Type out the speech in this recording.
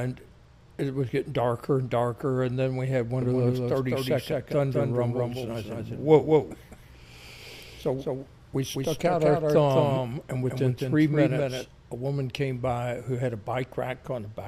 it was getting darker and darker. And then we had one of those 30 second thunder rumbles. And I said, Whoa, so we stuck out our thumb, and within three minutes, a woman came by who had a bike rack on the back